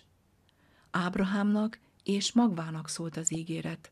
Ábrahámnak és magvának szólt az ígéret.